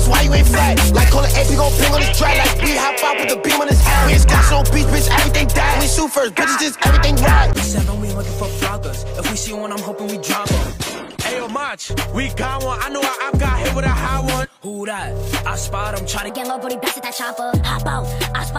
Why you ain't flat? Like call the AP, gon' ping on this dry. Like we hop out with the beam on his head. We ain't scotch on beach, bitch. Everything died. We shoot first, bitches, just everything right. Seven, we looking for floggers. If we see one, I'm hoping we drop one. Ayo, March, we got one. I know I, I got hit with a high one. Who that? I spot him, to get low, but he blasted that chopper. Hop out, I spot